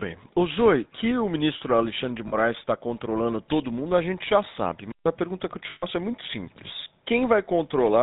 bem. O Zoe, que o ministro Alexandre de Moraes está controlando todo mundo, a gente já sabe, mas a pergunta que eu te faço é muito simples. Quem vai controlar